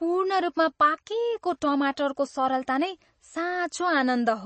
पूर्ण रूपमा पाकेको टमाटरको सरलता नै साँचो आनन्द हो।